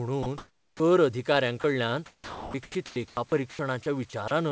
म्हुणून, कर अधिकाऱ्यांकडल्यान अनपेक्षीत लेखापरीक्षणाच्या विचारानच